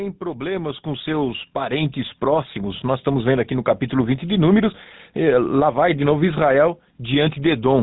tem problemas com seus parentes próximos. Nós estamos vendo aqui no capítulo 20 de Números, eh, lá vai de novo Israel diante de Edom.